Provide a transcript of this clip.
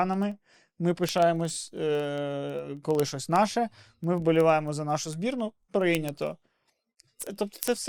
кранами, ми пишаємось, е- коли щось наше, ми вболіваємо за нашу збірну, прийнято. Це, Тобто, це все